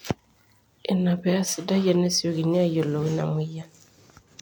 ina pee aasidai enesiokini aayiolou ina mweyian